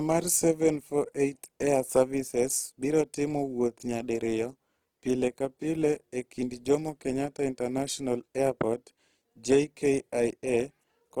mar 748 Air Services biro timo wuoth nyadiriyo pile ka pile e kind Jomo Kenyatta International Airport (JKIA)